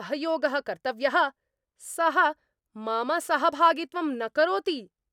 सहयोगः कर्तव्यः, सः मम सहभागित्वं न करोति